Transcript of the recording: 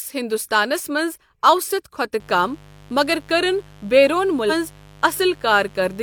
ہندوستانس منٛز اَوسَط کھۄتہٕ کم مگر کٔرن بیرون منٛز اصل کارکردٕگی